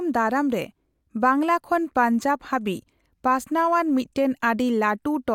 ᱫᱟᱨᱟᱢᱨᱮ, ᱵᱟᱝᱞᱟ ᱠᱷᱚᱱ ᱯᱟᱧᱡᱟᱵᱽ ᱦᱟᱹᱵᱤᱡ ᱯᱟᱥᱱᱟᱣᱟᱱ ᱢᱤᱫᱴᱮᱱ ᱟᱹᱰᱤ ᱞᱟᱹᱴᱩ